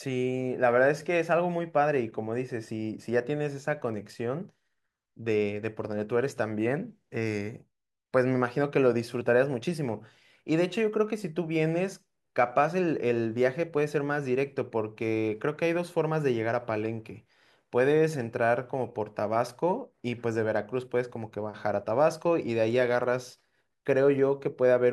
Sí, la verdad es que es algo muy padre y como dices, si, si ya tienes esa conexión, de, de por donde tú eres también, eh, pues me imagino que lo disfrutarías muchísimo. Y de hecho yo creo que si tú vienes, capaz el, el viaje puede ser más directo porque creo que hay dos formas de llegar a Palenque. Puedes entrar como por Tabasco y pues de Veracruz puedes como que bajar a Tabasco y de ahí agarras, creo yo que puede haber